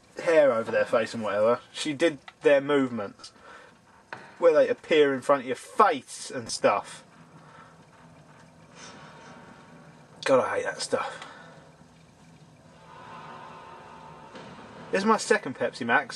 hair over their face and whatever. She did their movements where they appear in front of your face and stuff. God, I hate that stuff. This is my second Pepsi Max